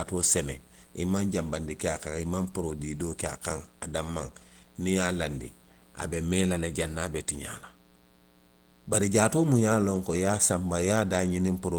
jaatoo sene, i maŋ janbandi ke a kaŋ, i maŋ porodii doo ke a kaŋ. a danmaŋ, niŋ i ye a laandi. a be mee la le janniŋ a be tiňaa la. Bari jaatoo miŋ ye a loŋ ko, i ye a sanba, iy e a daaňiniŋ